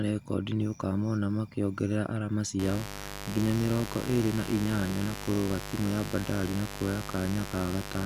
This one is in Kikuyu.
rekodi nĩukamona makĩongerera arama cĩao nginya mĩrongo ĩrĩ na inyanya na kũrũga timu ya bandari na kuoya kanya ga gatano.